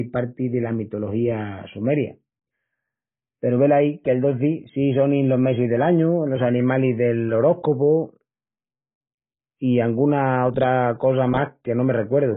parti dela mitología sumeria. Peru velaí que'l dozi si sonin los mesis del añu, los animalis del oróscopu i anguna otra cosa más que no me recuerdu.